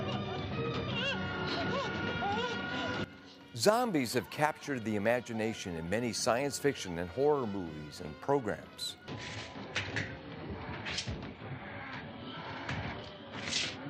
Zombies have captured the imagination in many science fiction and horror movies and programs.